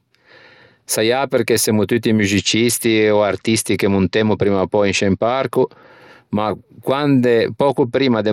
saià perché semmo tutti muxicisti e artisti che montemmo primma ò pöi in sce un parco ma quande pöco primma de